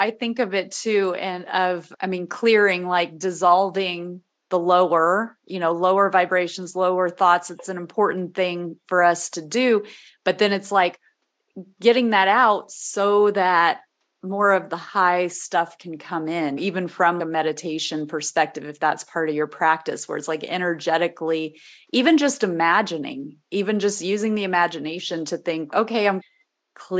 I think of it too, and of, I mean, clearing, like dissolving the lower, you know, lower vibrations, lower thoughts. It's an important thing for us to do. But then it's like getting that out so that more of the high stuff can come in, even from a meditation perspective, if that's part of your practice, where it's like energetically, even just imagining, even just using the imagination to think, okay, I'm